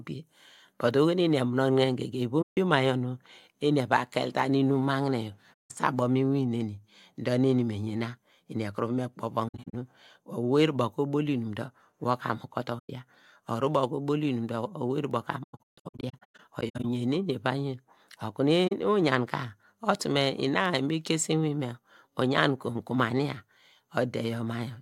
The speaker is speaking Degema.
gbie oho nu eni emonenen goge ivom dioma yor nu eni eva kel ta inum magnen ye asi abor mu inwin neni dor nu eni esu me yena, dor na ekunu me kpove kine emi, owey tubo ka obol nu inum dor, wor ka mu kotoro dia, orubor ka obol inum dor owei rubo ka mo kotow dia, oyo uyen nu eni eva yen okunu uyan kor otume ina mi krese inwin me- o, uyen kom kumani odor yor ma